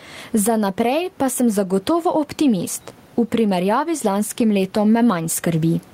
Za naprej pa sem zagotovo optimist, v primerjavi z lanskim letom me manj skrbi.